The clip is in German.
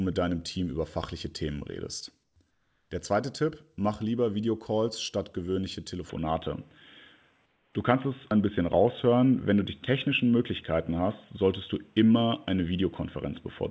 mit deinem Team über fachliche Themen redest. Der zweite Tipp, mach lieber Videocalls statt gewöhnliche Telefonate. Du kannst es ein bisschen raushören, wenn du die technischen Möglichkeiten hast, solltest du immer eine Videokonferenz bevorzugen.